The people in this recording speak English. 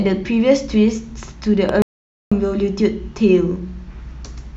the previous twists to the convoluted tale